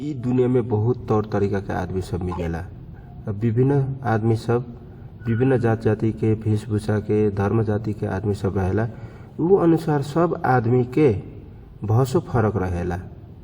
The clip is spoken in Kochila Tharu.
यि दुनिया मे बहुत तौरतरीकाके आदमी सब मिलेला । आ विभिन्न आदमी सब, विभिन्न जातजाती के भेष भुषा धर्म जातिके आदमी सब रहेला । ऊ अनुसारसे सब आदमी के भषो फरक रहेला